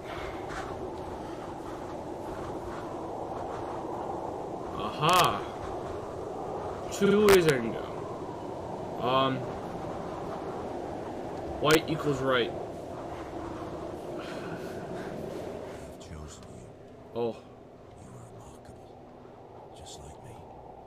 Aha! Two ways I can go. Um, white equals right.